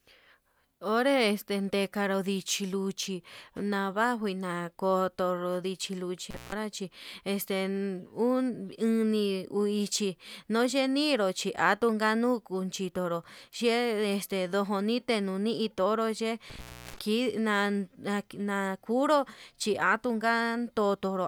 Ore ndekanru ndichi luu ndichi nahua njuina ko'o toro dichi luchi onra chí este uun uni ndui ndichi, noyeninro chi atunga nunguu chitonro ye'e este ndunite ndoni itoro yee nakinan na na kunru chí, atunka totoro